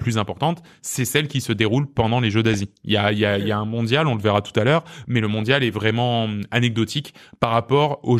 plus importante, c'est celle qui se déroule pendant les Jeux d'Asie. Il y a, il y a un mondial, on le verra tout à l'heure, mais le mondial est vraiment hum, anecdotique par rapport aux